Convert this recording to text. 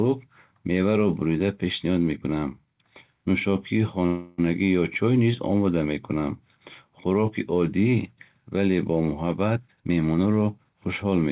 меваро бурида пешниҳод мекунам. Нӯшокии хонагӣ ё чой низ омода мекунам. Хӯроки оддӣ, вале бо муҳаббат меҳмононро хушҳол